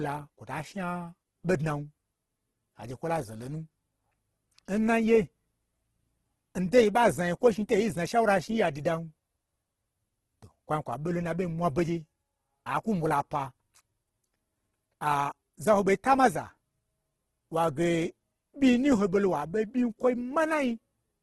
mula kwota shna ɓo dnan, ha gye kwola zo lonu, n naye n dei, yi ɓa zna nyikwo shni to yi zha shaura shni nya didan, to kwan kjwa ɓolon na ɓoyi n mwa begye, akwu mula pa. zaho ɓota maza, wange ɓyi nui ho ɓolowa ɓe n ɓyinkwoi manai yi,